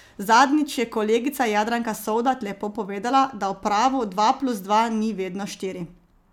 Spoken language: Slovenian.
Zadnjič je kolegica Jadranka Sovdat lepo povedala, da v pravu dva plus dva ni vedno štiri.